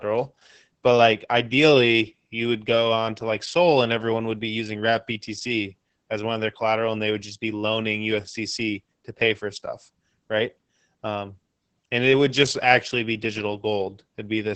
collateral. But like ideally, you would go on to like Sol, and everyone would be using Wrap BTC as one of their collateral, and they would just be loaning USDC to pay for stuff, right? Um, and it would just actually be digital gold. It'd be this